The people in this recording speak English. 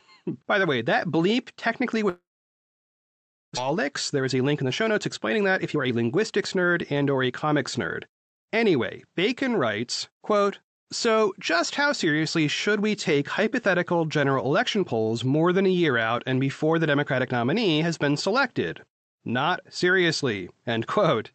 By the way, that bleep technically was grawlix. There is a link in the show notes explaining that if you are a linguistics nerd and or a comics nerd. Anyway, Bacon writes, quote, so, just how seriously should we take hypothetical general election polls more than a year out and before the Democratic nominee has been selected? Not seriously. End quote.